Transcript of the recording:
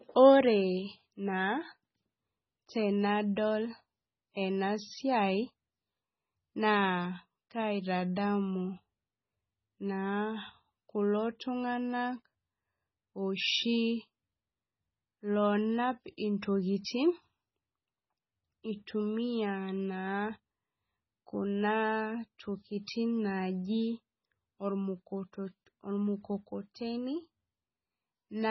Ore na tenadol enasiai na kaitadamu na kulo tunganak oshi lonap ntokitin itumia nakuna tokitin tokitin naji ormukokoteni na